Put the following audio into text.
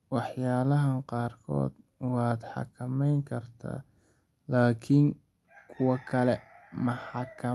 Waxyaalahan qaarkood waad xakamayn kartaa laakiin kuwa kale ma xakamayn